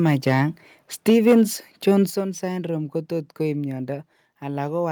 chemachang' Stevens Johnson syndrome kotot koib mionndo ala ko